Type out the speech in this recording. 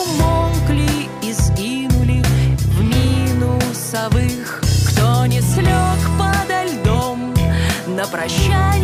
прощание